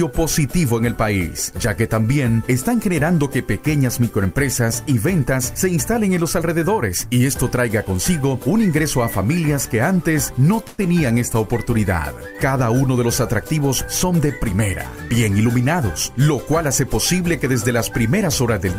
positivo en el país, ya que también están generando que pequeñas microempresas y ventas se instalen en los alrededores y esto traiga consigo un ingreso a familias que antes no tenían esta oportunidad. Cada uno de los atractivos son de primera, bien iluminados, lo cual hace posible que desde las primeras horas del